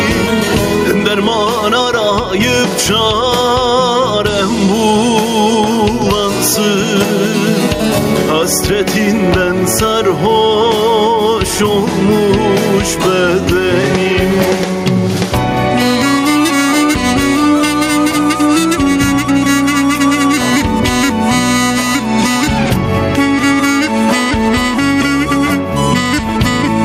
Derman arayıp çağır dünyası Hasretinden sarhoş olmuş bedeni